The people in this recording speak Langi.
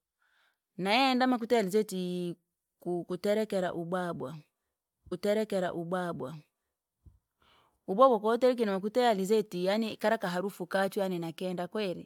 Nayenda makuta ya alizeti! Kuterekera ubwabwa, ubwabwa kowaterekire makuta ya alizeti yaani kara kaharufu kachu nakenda kweri,